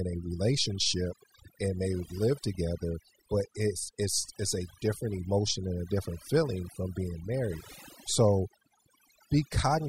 a relationship and may have lived together but it's it's it's a different emotion and a different feeling from being married so be cognizant